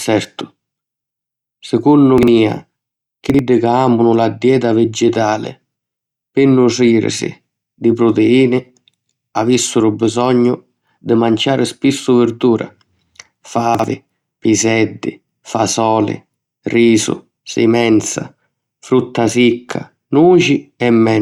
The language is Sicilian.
nzertu. Secunnu mia, chiddi ca àmanu la dieta vegetali pi nutrìrisi di prutiini avìssiru bisognu di manciari spissu virdura, favi, piseddi, fasoli, risu, simenza, frutta sicca, nuci e mènnuli;